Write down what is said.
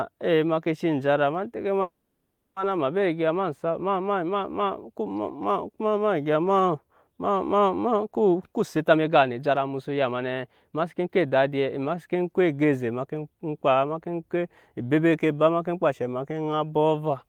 ee ma seken jara ma tɛke a na ma ben riga sa ku seta ne egap ne ejara mu so ya ma nɛ ma seke ko edadi ma seke ko e go eze ma ke kpa ma ke ebebet ke ba ma ke kpa eshe ma ke ŋai abɔk ava